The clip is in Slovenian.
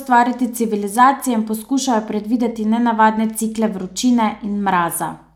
ustvariti civilizacije in poskušajo predvideti nenavadne cikle vročine in mraza ...